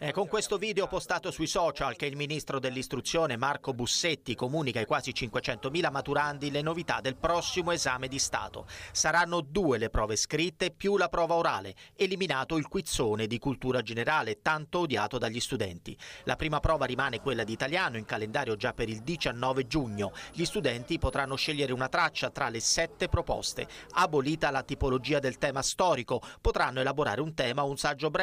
È eh, con questo video postato sui social che il ministro dell'istruzione Marco Bussetti comunica ai quasi 500.000 maturandi le novità del prossimo esame di Stato. Saranno due le prove scritte più la prova orale, eliminato il quizzone di cultura generale tanto odiato dagli studenti. La prima prova rimane quella di italiano in calendario già per il 19 giugno. Gli studenti potranno scegliere una traccia tra le sette proposte. Abolita la tipologia del tema storico, potranno elaborare un tema, un saggio